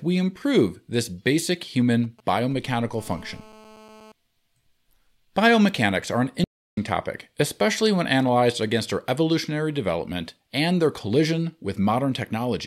we improve this basic human biomechanical function. Biomechanics are an interesting topic, especially when analyzed against our evolutionary development and their collision with modern technology.